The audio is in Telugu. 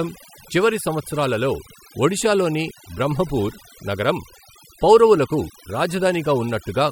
చివరి సంవత్సరాలలో ఒడిశాలోని బ్రహ్మపూర్ నగరం పౌరవులకు రాజధానిగా ఉన్నట్టుగా